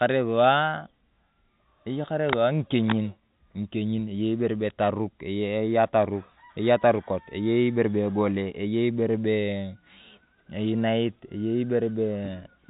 sua ng’ikenyin, eyei ibere bee egole, eyei ibere bee nait, eyei ibere bee eeh